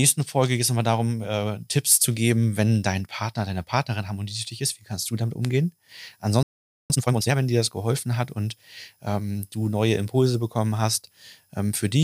nächsten Folge geht es nochmal darum, äh, Tipps zu geben, wenn dein Partner, deine Partnerin harmoniesüchtig ist. Wie kannst du damit umgehen? Ansonsten freuen wir uns sehr, wenn dir das geholfen hat und ähm, du neue Impulse bekommen hast ähm, für